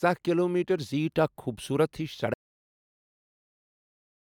kilometre زیٖٹھ اَکھ خوٗبصوٗرت ہِش سَڑک